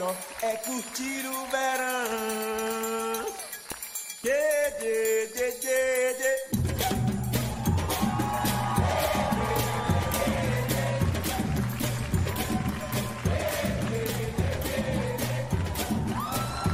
é curtir o verão. Que, que, que.